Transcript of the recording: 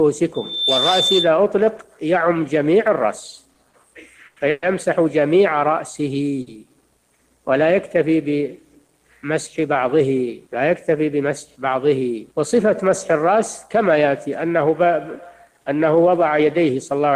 برؤوسكم والرأس إذا أطلق يعم جميع الرأس فيمسح جميع رأسه ولا يكتفي بمسح بعضه لا يكتفي بمسح بعضه وصفة مسح الرأس كما يأتي أنه أنه وضع يديه صلى الله